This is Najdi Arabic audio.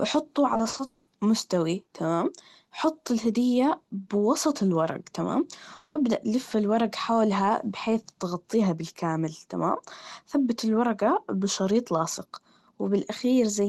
وحطه على سطح مستوي, تمام؟ وحط الهدية بوسط الورق, تمام؟ وابدأ لف الورق حولها بحيث تغطيها بالكامل, تمام؟ ثبت الورقة بشريط لاصق, وبالأخير زينها